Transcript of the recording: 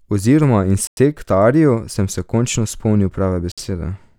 Oziroma insektariju, sem se končno spomnil prave besede.